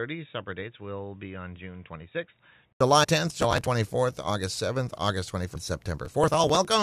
supper dates will be on June 26th, July 10th, July 24th, August 7th, August 21st, September 4th. All welcome